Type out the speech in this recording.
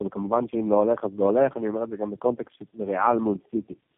וכמובן שאם לא הולך אז לא הולך, אני אומר את זה גם בקונטקסט של ריאל מול סיטי.